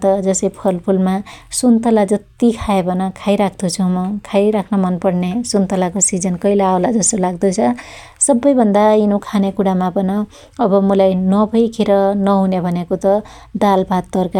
त जसै फलफुलमा सुन्तला जत्ती खायापन खाइ राख्तो छु मु खाई राख्न मन पण्न्या सुन्तलाको सिजन कइल आवला जसो लाग्दो छ । सब्बै भन्दा यिनु खान्याकुणामा पन अब मुलाई नभइ खेर नहुन्या भन्याको त दाल भात तरकारी